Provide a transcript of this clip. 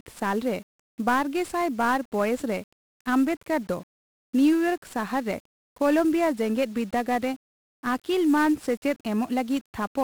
ᱥᱟᱞ ᱨᱮ ᱵᱟᱨᱜᱮᱥᱟᱭ ᱵᱟᱨ ᱵᱚᱭᱮᱥ ᱨᱮ ᱚᱵᱢᱮᱰᱠᱟᱨ ᱫᱚ ᱱᱩᱭᱩᱭᱟᱨᱠ ᱥᱟᱦᱟᱨ ᱨᱮ ᱠᱚᱞᱚᱢᱵᱤᱭᱟ ᱡᱮᱜᱮᱫᱵᱤᱨᱫᱟᱹᱜᱟᱲ ᱨᱮ ᱟᱠᱤᱞ ᱢᱟᱹᱱ ᱥᱮᱪᱮᱫ ᱮᱢᱚᱜ ᱞᱟᱹᱜᱤᱫ ᱛᱷᱟᱯᱚᱱ